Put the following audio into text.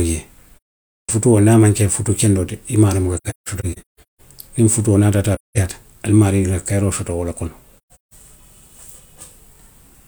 jee futuo niŋ a maŋ ke futuu kendoo ti, i maarii buka kayiroo soto jee. Niŋ futuo niŋ a taata a beteyaata, ali maarii ka kayiroo soto wo le kono.